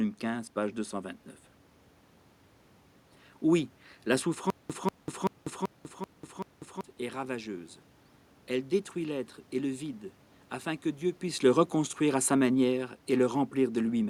Volume 15, page 229. Oui, la souffrance et ravageuse. Elle détruit l'être et le vide, afin que Dieu puisse le reconstruire à sa manière et le remplir de lui-même.